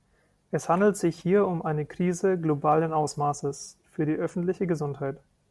Es handelt sich hier um eine Krise globalen Ausmaßes für die öffentliche Gesundheit.